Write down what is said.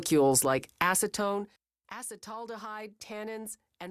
molecules like acetone, acetaldehyde, tannins, and